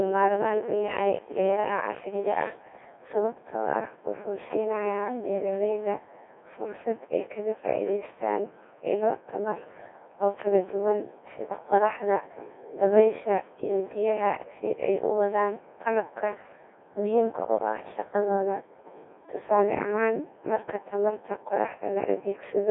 maarmaan u yahay beeraha casriga ah sababtoo ah wuxuu siinayaa beeraleyda fursad ay kaga faa’iideystaan ilo tamar oo kala duwan sida qoraxda, dabaysha iyo biyaha si ay u wadaan qalabka muhiimka u ah shaqadooda. Tusaale ahaan marka tamarta qoraxda la adeegsado